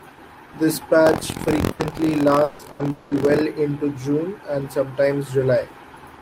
This patch frequently lasts until well into June and sometimes July.